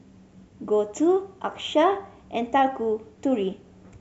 Gouthu Akshay and Tanguturi